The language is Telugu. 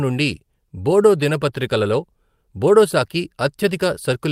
నుండి బోడో దినపత్రికలలో బోడోసాకి అత్యధిక